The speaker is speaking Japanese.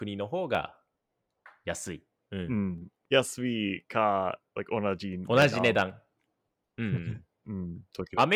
国の方が安い。うん。うん、安いか、like、同じ同じ値段。うん。うん、アメ